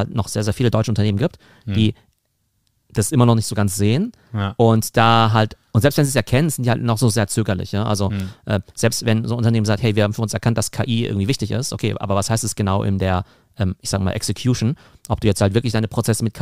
halt noch sehr, sehr viele deutsche Unternehmen gibt, mhm. die das immer noch nicht so ganz sehen. Ja. Und da halt, und selbst wenn sie es erkennen, sind die halt noch so sehr zögerlich. Ja? Also mhm. äh, selbst wenn so ein Unternehmen sagt, hey, wir haben für uns erkannt, dass KI irgendwie wichtig ist, okay, aber was heißt es genau in der, ähm, ich sag mal, Execution? Ob du jetzt halt wirklich deine Prozesse mit